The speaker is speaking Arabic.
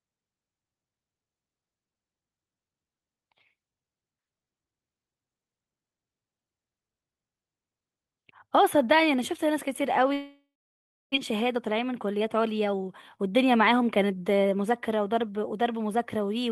اه صدقني انا شفت ناس كتير قوي شهاده طالعين من كليات عليا و... والدنيا معاهم كانت آه، مذاكره وضرب وضرب مذاكره وي